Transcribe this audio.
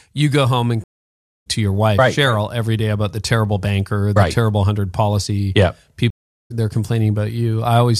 you go home and to your wife right. Cheryl every day about the terrible banker, the right. terrible hundred policy yeah. people, they're complaining about you. I always